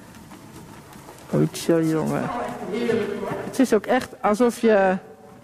Goed zo, jongen. Het is ook echt alsof je